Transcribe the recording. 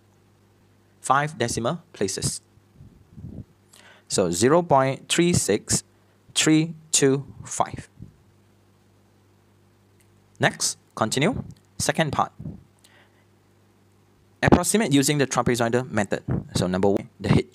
Five decimal places. So 0 0.36325. Next, continue. Second part. Approximate using the trapezoidal method. So number one, find the h.